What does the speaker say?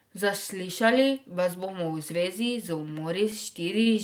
Zaslišali vas bomo v zvezi z umori štirih